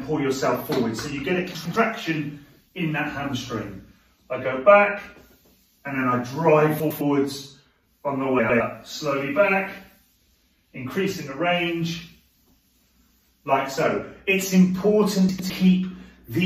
pull yourself forward. So you get a contraction in that hamstring. I go back, and then I drive forwards on the way up. Slowly back, increasing the range, like so. It's important to keep